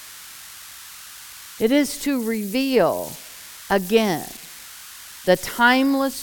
it is to reveal again the timeless